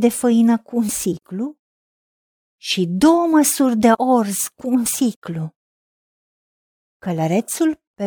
de făină cu un siclu și două măsuri de orz cu un siclu. Călărețul, pe